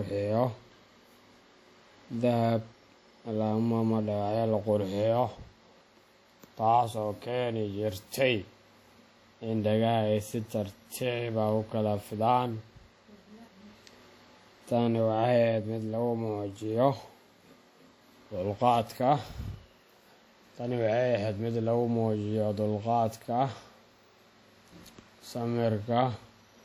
qurxiyo, taas oo keeni jirtay in dhagaha ay si tartiib ah u kala fidaan. Tani waxay ahayd mid lagu muujiyo dulqaadka, samirka,